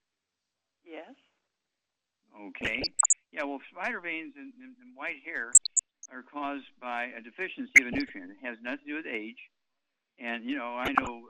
Yes. Okay. Yeah. Well, spider veins and, and, and white hair are caused by a deficiency of a nutrient. It has nothing to do with age. And you know, I know